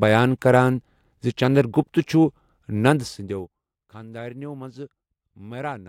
بیان كران زِ چنٛدرٕگُپت چُھ ننٛد سٕنٛزو خانٛدارِنیٚو منٛزٕ مٗرا